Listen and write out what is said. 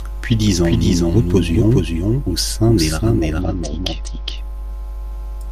Puis dix ans nous nous reposions Au sein des drames romantiques.